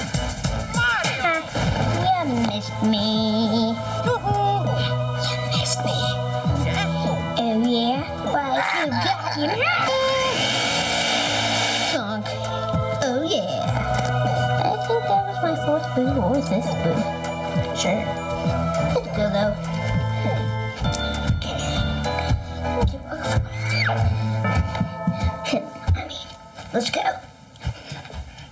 you missed me. yoo You missed me. Oh, yeah? Well, you got you nothing. Sunk. Oh, yeah. I think that was my fourth boo or this boo. Sure. Let's go, though. Okay. let's go.